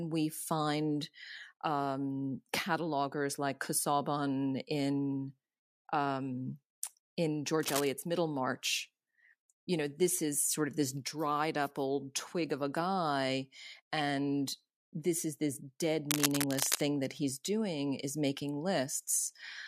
we find um, catalogers like Casaubon in um, in George Eliot's Middlemarch, you know, this is sort of this dried up old twig of a guy, and this is this dead, meaningless thing that he's doing is making lists.